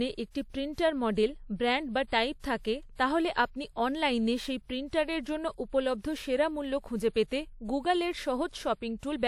একটি printer model, brand বা type থাকে, তাহলে আপনি অনলাইনে সেই প্রিন্টারের জন্য উপলব্ধ সেরা মূল্য খুঁজে পেতে গুগলের সহজ শপিং টুল